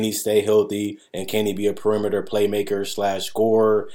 he stay healthy? And can he be a perimeter playmaker slash scorer